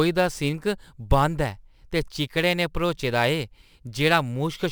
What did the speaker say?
दा सिंक बंद ऐ ते चिक्कड़ै नै भरोचे दा ऐ जेह्‌ड़ा मुश्क